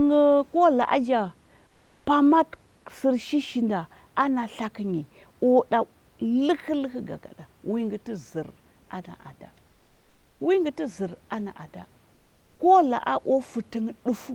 ɚnghɚu ko laa ja pama sɚr shishi nda ana tlakɚnyi o ɗa lɚhɚ lɚhɚ gagaɗa wingɚ tɚ zɚr ada ada wingɚ tɚ zɚr ana ada ko la’a o fɚtɚng dufu